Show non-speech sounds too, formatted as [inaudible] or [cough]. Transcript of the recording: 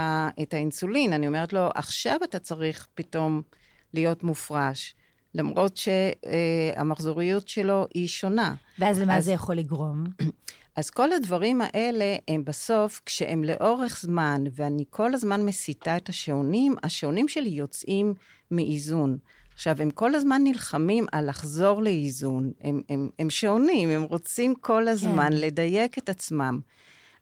ה, את האינסולין. אני אומרת לו, עכשיו אתה צריך פתאום להיות מופרש. למרות שהמחזוריות אה, שלו היא שונה. ואז למה אז, זה יכול לגרום? [clears throat] אז כל הדברים האלה הם בסוף, כשהם לאורך זמן, ואני כל הזמן מסיטה את השעונים, השעונים שלי יוצאים מאיזון. עכשיו, הם כל הזמן נלחמים על לחזור לאיזון. הם, הם, הם שעונים, הם רוצים כל הזמן כן. לדייק את עצמם.